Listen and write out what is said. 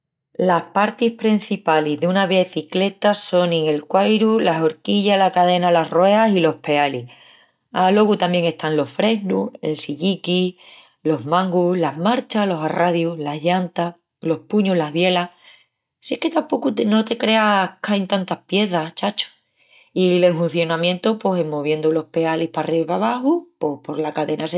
Las partis prencipalis duna becicleta sonin el quairu, la horquilla, la cadena, las rueas i los pealis. Alogu tamién están los fresnus, el silliqui, los mangus, las marchas, los arradius, las llantas, los puñus, las bielas,... si es que tapocu no te creas qu'ain tantas pieças, chacho! I l'enhuncionamientu pos en moviendu los pealis parriba i pabaxu pos por la cadena se